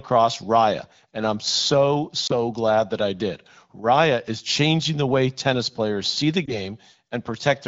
across Ria, and I'm so, so glad that I did. Ria is changing the way tennis players see the game and protect